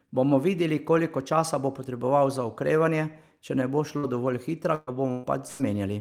Bomo videli, koliko časa bo potreboval za okrevanje, če ne bo šlo dovolj hitro, ga bomo pač zamenjali.